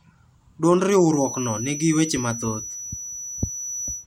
Duond riurwokno ne nigi weche mathoth